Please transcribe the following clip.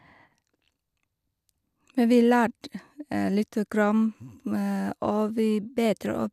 Men vi lært lite grann, og vi bedre og